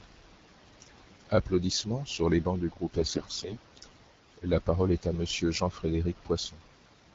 (Applaudissements sur les bancs du groupe SRC.) La parole est à Monsieur Jean-Frédéric Poisson.